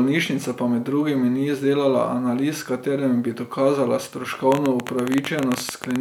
bolnišnica pa med drugim ni izdelala analiz, s katerimi bi dokazala stroškovno upravičenost